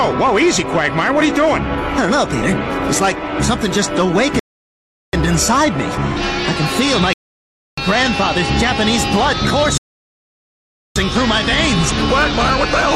Whoa, whoa, easy, Quagmire. What are you doing? I don't know, Peter. It's like something just awakened inside me. I can feel my grandfather's Japanese blood coursing through my veins. Quagmire, what the hell's